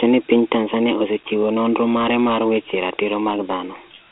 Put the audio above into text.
ni piny Tanzania osechiwo nonro mare mar weche ratiro mag dhano